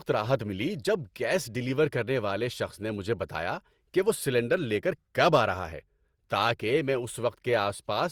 راحت ملی جب gas deliver کرنے والے شخص نے مجھے بتایا کہ وہ سلنڈر لے کر کب آ رہا ہے، تاکہ میں اس وقت کے آس پاس